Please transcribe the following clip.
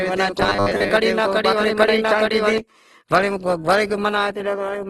کو چاینہیں بانہیں کو کڑہی ناں کڑہی وڑے ماناں چاینہیں پیدہی وڑے کیدہو